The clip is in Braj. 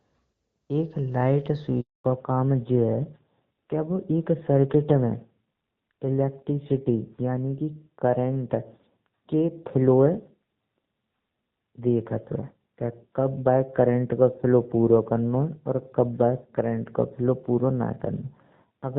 एक लाइट स्विच को काम जे है के, वु एक सर्किट में इलेक्ट्रिसिटी यानि कि करंट के फ्लोये देखतोये के, कब वाय करंट को फ्लो पूरो करनाओए। और कब वाय करंट को फ्लो पूरो नै करानो, अगर